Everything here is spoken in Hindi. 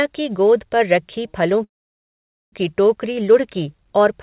की गोद पर रखी फलों की टोकरी लुढ़की और